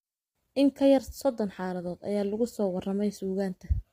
In ka yar sodon xaaladood ayaa lagu soo warramey suugaanta.